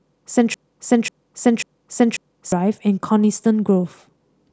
Central Drive and Coniston Grove